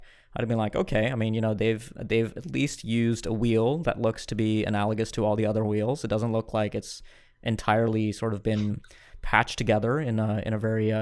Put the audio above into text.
I'd have been like, okay, I mean, you know, they've they've at least used a wheel that looks to be analogous to all the other wheels. It doesn't look like it's entirely sort of been patched together in a in a very uh,